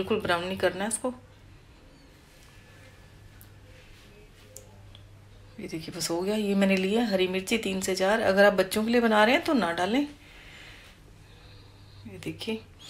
बिल्कुल ब्राउन नहीं करना है इसको ये देखिए बस हो गया ये मैंने लिया हरी मिर्ची तीन से चार अगर आप बच्चों के लिए बना रहे हैं तो ना डालें ये देखिए